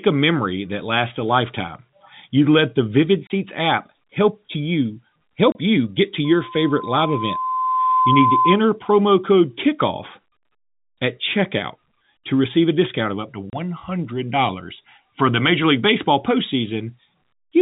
a memory that lasts a lifetime. You'd let the Vivid Seats app help to you help you get to your favorite live event. You need to enter promo code kickoff at checkout to receive a discount of up to $100 for the Major League Baseball postseason. Use